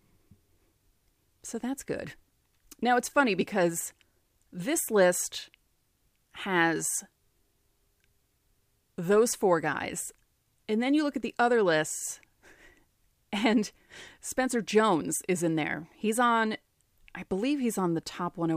So that's good. Now it's funny because this list has those four guys. And then you look at the other lists, and Spencer Jones is in there. He's on, I believe he's on the top